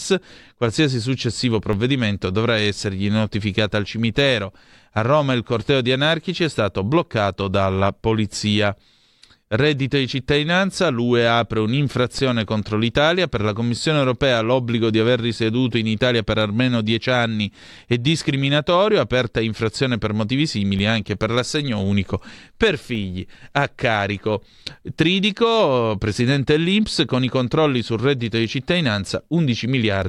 qualsiasi successivo provvedimento dovrà essergli notificato al cimitero. A Roma il corteo di anarchici è stato bloccato dalla polizia. Reddito di cittadinanza, l'UE apre un'infrazione contro l'Italia, per la Commissione europea l'obbligo di aver risieduto in Italia per almeno 10 anni è discriminatorio, aperta infrazione per motivi simili anche per l'assegno unico per figli a carico. Tridico, presidente dell'Inps, con i controlli sul reddito di cittadinanza 11 miliardi